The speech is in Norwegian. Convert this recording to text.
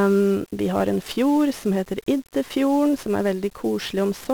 vi har en fjord som heter Iddefjorden, som er veldig koselig om